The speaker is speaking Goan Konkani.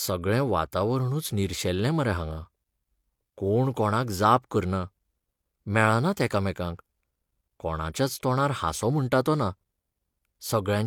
सगळें वातावरणूच निर्शेल्लें मरे हांगां. कोण कोणाक जाप करना, मेळनात एकामेकांक, कोणाच्याच तोंडार हांसो म्हुण्टा तो ना, सगळ्यांचींच